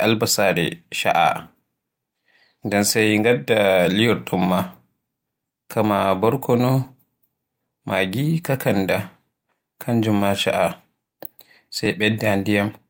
albasare caa, nden sai ngadda liyorɗum maa, kamaa borkonno, Maggi e kakanda kanjum ma caa, sai ɓedda ndiyam.